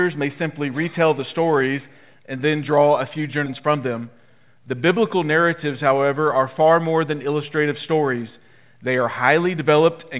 may simply retell the stories and then draw a few general lessons from them. The biblical narratives, however, are far more than illustrative stories. They are highly developed and